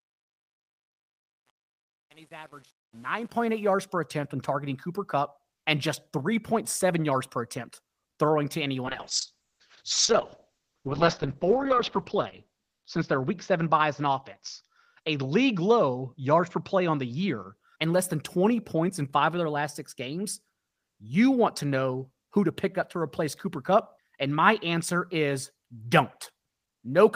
two games since Los Angeles bye. And he's averaged 9.8 yards per attempt when targeting Cooper Kupp and just 3.7 yards per attempt throwing to anyone else. So, with less than four yards per play since their week seven bye as an offense, a league low yards per play on the year and less than 20 points in five of their last six games, you want to know who to pick up to replace Cooper Kupp. And my answer is don't. No